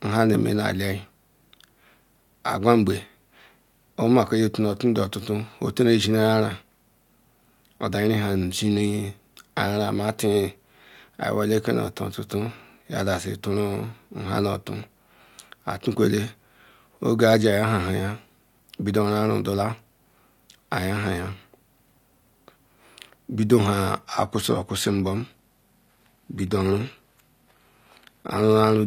nhan jigamin aquan mben izinu tu otutuing iyan ran tul idazuhan shen woro ayinran ale ke nu tututing atukwe la oga agigal yan do la a bindom na ya be do yan ha